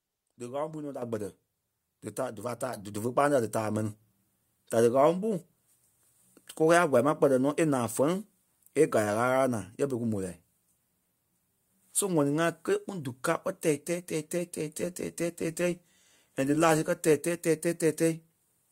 dí ŋ̀áloŋ pui nɔ da kpɛtɛ dí ta dífa ta dífe kpâanii a dí taa mɛni. Da dí ŋáloŋ pú kɔkɛ̂ɛ a kwaa ma kpɛtɛ nɔ e naa fɛleŋ e gala ɣála-ɣala naa yɛ berei kú mò lai. So ŋ̀ɔni ŋai kélee kpîŋ dikaa kpɔ́ tɛi tɛi tɛi tɛi tɛi tɛi tɛi tɛi tɛi tɛi and dí la di kɛ tɛi tɛi tɛi tɛi tɛi tɛi.